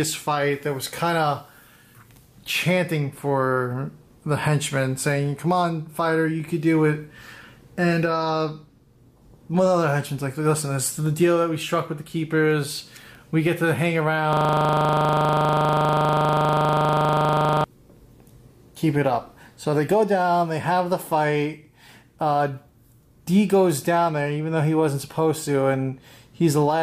fight that was kind of chanting for the henchman, saying, "Come on, fighter, you could do it." And uh, one other henchman's like, "Listen, this is the deal that we struck with the keepers." we get to hang around keep it up. So they go down, they have the fight. Uh, D goes down there, even though he wasn't supposed to, and he's the last